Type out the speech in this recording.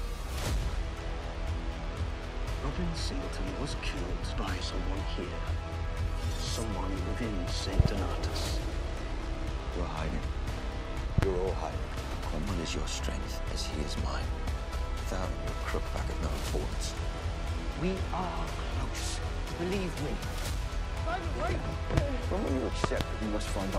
Robin Singleton was killed by someone here. Someone within St. Donatus. You're hiding. You're all hiding. Common is your strength as We are close. Believe me. When will you accept that you must find